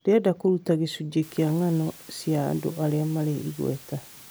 Ndĩrenda kũruta gĩcunjĩ kĩgiĩ ng'ano cia andũ arĩa marĩ igweta